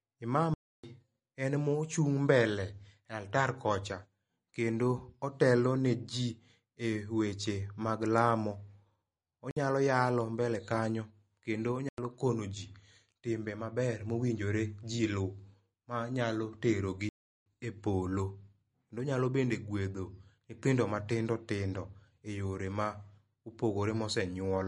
imam ni en mochung' mbele e altar kocha kendo otelo ne jii e weche mag lamo. Onyalo yalo mbele kanyo kendo onyalo kono ji timbe maber mowinjore jii luw manyalo terogi e polo. Onyalo bende gwedho nyithindo matindo tindo e yore ma opogore mosenyuol.